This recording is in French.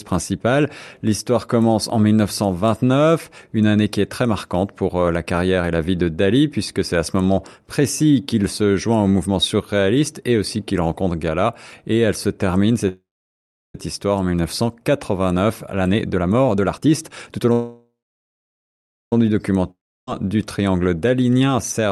principale. L'histoire commence en 1929, une année qui est très marquante pour euh, la carrière et la vie de Dali puisque c'est à ce moment précis qu'il se joint au mouvement surréaliste et aussi qu'il rencontre Gala et elle se termine cette histoire en 1989, l'année de la mort de l'artiste. Tout au long du documentaire, du triangle dalinien servent